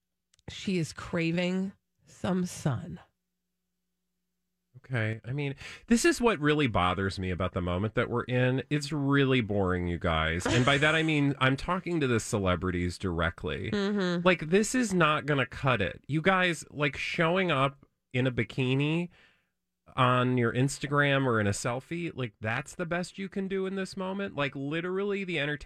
She is craving some sun. Okay. I mean, this is what really bothers me about the moment that we're in. It's really boring, you guys. And by that, I mean, I'm talking to the celebrities directly. Mm-hmm. Like, this is not going to cut it. You guys, like, showing up in a bikini on your Instagram or in a selfie, like that's the best you can do in this moment. Like literally the